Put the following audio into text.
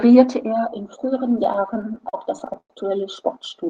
moderierte er in früheren Jahren auch "das aktuelle Sportstudio".